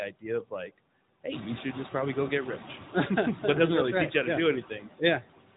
idea of like, hey, you should just probably go get rich, but doesn't really right. teach you how to yeah. do anything. Yeah,